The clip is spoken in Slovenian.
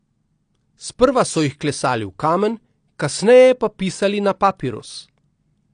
Sprva so jih klesali v kamen, kasneje pa pisali na papirus.